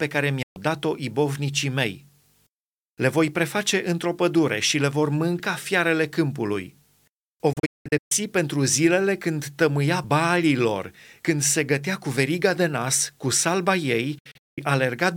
pe care mi-au dat-o ibovnicii mei. Le voi preface într-o pădure și le vor mânca fiarele câmpului. O voi pedepsi pentru zilele când tămâia baalilor, când se gătea cu veriga de nas, cu salba ei și alerga